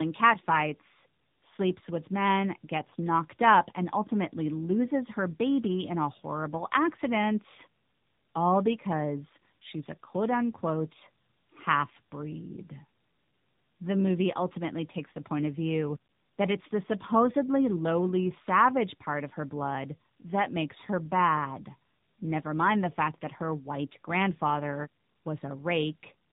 catfights, sleeps with men, gets knocked up, and ultimately loses her baby in a horrible accident. All because she's a quote unquote half breed. The movie ultimately takes the point of view that it's the supposedly lowly, savage part of her blood that makes her bad. Never mind the fact that her white grandfather was a rake